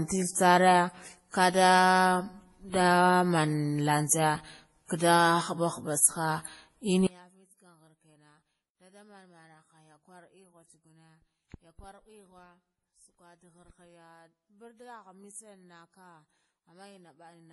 tive sare kada da man mantsaya kadda hubba hubba tsaha ennaya fintsa gharkena dada mana mana hayakwar eghla tsuguna iyakwor eghua sakwa da ghorya mbardaha mtsa ennakah amma enna